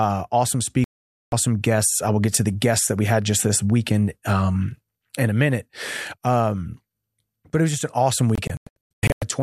uh, awesome speakers, awesome guests. I will get to the guests that we had just this weekend um, in a minute. Um, but it was just an awesome weekend. They have a